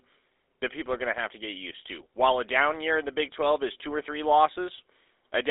that people are going to have to get used to. While a down year in the Big 12 is two or three losses, a